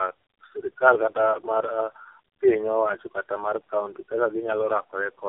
sirkal kata mar piny owacho kata mar kaunti kaka ginyalo rakore